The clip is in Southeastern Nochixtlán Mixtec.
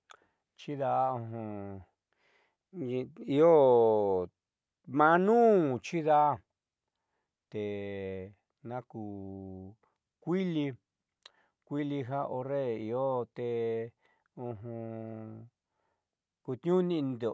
io ma'a nuun chidaá te naku kuili kuili ja horre io te kutniuuni'inindo